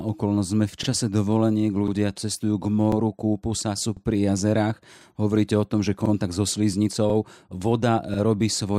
okolnosť. Sme v čase dovoleniek, ľudia cestujú k moru, kúpu sa, sú pri jazerách. Hovoríte o tom, že kontakt so sliznicou, voda robí svoje,